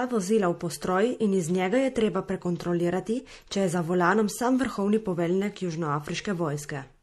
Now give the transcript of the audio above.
vozila v postroj in iz njega je treba prekontrolirati, pa če je za volanom sam vrhovni poveljnik južnoafriške vojske!